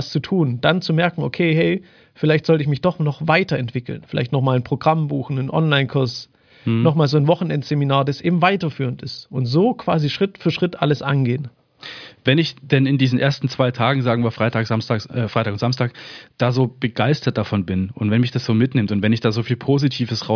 zu tun. Dann zu merken, okay, hey, vielleicht sollte ich mich doch noch weiterentwickeln. Vielleicht nochmal ein Programm buchen, einen Online-Kurs, mhm. nochmal so ein Wochenendseminar, das eben weiterführend ist. Und so quasi Schritt für Schritt alles angehen. Wenn ich denn in diesen ersten zwei Tagen, sagen wir Freitag, Samstag, äh, Freitag und Samstag, da so begeistert davon bin und wenn mich das so mitnimmt und wenn ich da so viel Positives